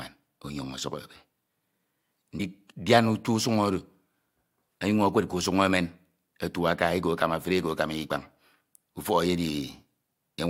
onyoñ osukho. Nte ndidiara uto usua oro. enyuñ ekud ke usuñ emen otu aka. eko akama efud eko akama ikan. ufok eyedi